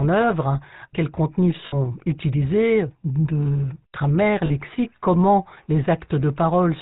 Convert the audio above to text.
en œuvre, quels contenus sont utilisés de grammaire, lexique, comment les actes de parole